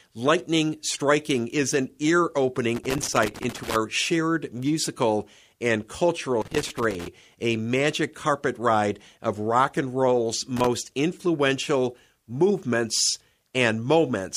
Lightning Striking is an ear opening insight into our shared musical and cultural history, a magic carpet ride of rock and roll's most influential movements and moments.